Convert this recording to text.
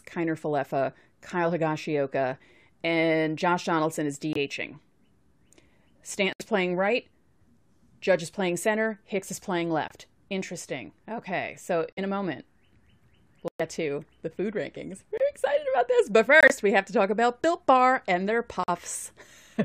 Kiner Falefa, Kyle Higashioka, and Josh Donaldson is DHing. Stanton's playing right, Judge is playing center, Hicks is playing left. Interesting. Okay, so in a moment, we'll get to the food rankings. Very excited about this. But first, we have to talk about Built Bar and their puffs.